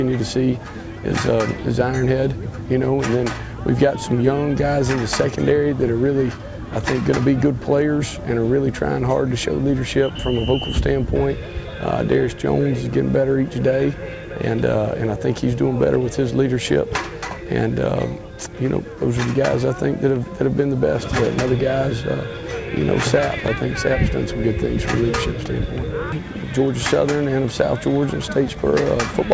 to see is, uh, is Ironhead, you know, and then we've got some young guys in the secondary that are really, I think, going to be good players and are really trying hard to show leadership from a vocal standpoint. Uh, Darius Jones is getting better each day, and, uh, and I think he's doing better with his leadership. And, um, you know, those are the guys I think that have, that have been the best. And other guys, uh, you know, Sap, I think Sap's done some good things from a leadership standpoint. Georgia Southern and of South Georgia and Statesboro, uh, football